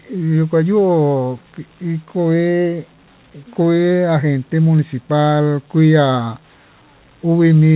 iin kuá yu'u iin kué kuii agente municipal akuiá uu vii mil,